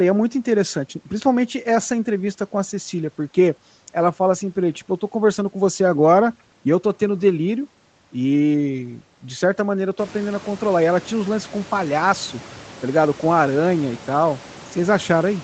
e é muito interessante. Principalmente essa entrevista com a Cecília, porque ela fala assim pra ele, tipo, eu tô conversando com você agora e eu tô tendo delírio e, de certa maneira, eu tô aprendendo a controlar. E ela tinha uns lances com palhaço, tá ligado? Com aranha e tal. Vocês acharam aí?